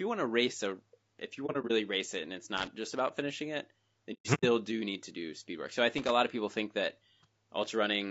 you want to race a if you want to really race it and it's not just about finishing it, then you mm-hmm. still do need to do speed work. So I think a lot of people think that ultra running